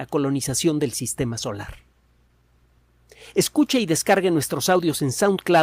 la colonización del sistema solar. Escuche y descargue nuestros audios en SoundCloud,